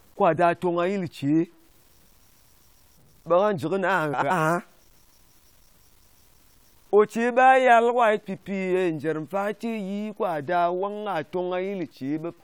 kwa da tong ka yɨl ce, ɓe kɨ jɨ kɨni a, gha aha. Ò ce ɓa yal ka yɨt pɨpi ye ngèrm fa te gyi, kwa da wang ka tong ka yɨl ce, ɓe